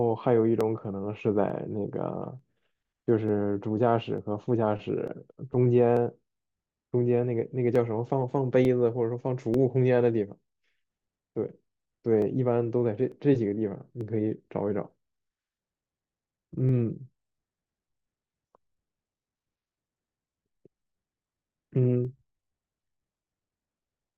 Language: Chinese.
后还有一种可能是在那个就是主驾驶和副驾驶中间中间那个那个叫什么放放杯子或者说放储物空间的地方，对对，一般都在这这几个地方，你可以找一找。嗯嗯